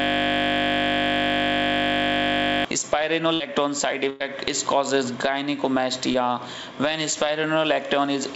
Spironolactone side effect is causes gynecomastia. When spironolactone is